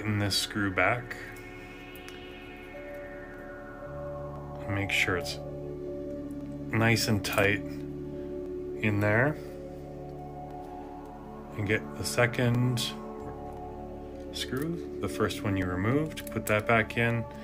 this screw back. Make sure it's nice and tight in there. And get the second screw, the first one you removed, put that back in